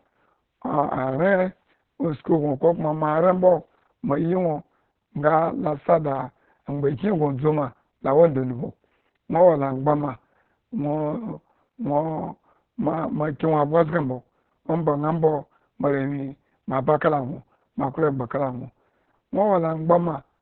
ah a aren usku gnokokuma moaren mbo, mo yi nwo nga la sa da nmgbikin gno dzuma la wo ndundmu, nwowo la angbanma, nwo nwo mamaki nwo abgo zga mbo. omba ñaambo moarewhi mo aba kala nwo, mo wo egba kala nwo, nwo wo la angbanma